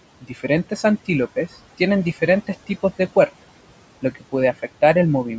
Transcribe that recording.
Diferentes antílopes tienen diferentes tipos de cuerpo, lo que puede afectar al